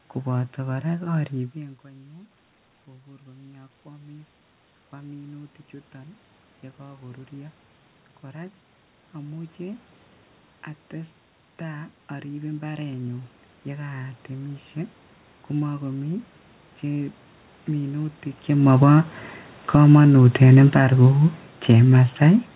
koboto koraa oriben konyun komie okwomis kwam minutichoton ii ye kokorurio koraa omuche atestaa orib imbarenyun yekaotemisie komokomi minutik chemobokomonut